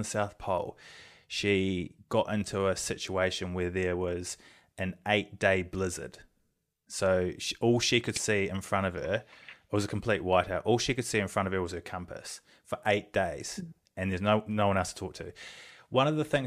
the South Pole, she got into a situation where there was an eight day blizzard. So she, all she could see in front of her was a complete whiteout. All she could see in front of her was her compass for eight days. Hmm and there's no no one else to talk to. One of the things